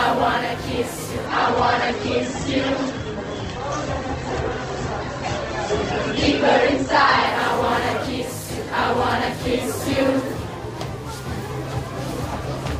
I wanna kiss you. Deeper inside, I wanna kiss you. I wanna kiss you.